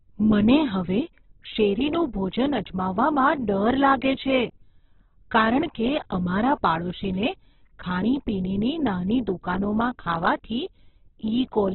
મને હવે શેરીનું ભોજન અજમાવવામાં ડર લાગે છે કારણ કે અમારા પાડોશીને ખાણીપીણીની નાની દુકાનોમાં ખાવાથી ઇકોલીનો